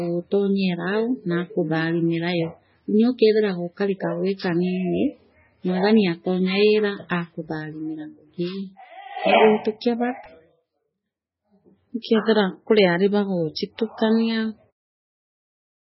agagutonyerau naakutharimira yoo nyookethira gokari kagugi kwanini mwathani atomyaira aakutharimira ngugitu intu kia bata ukeethira kuriaari baakuchitukania kwibo